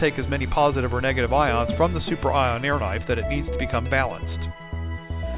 take as many positive or negative ions from the superion air knife that it needs to become balanced.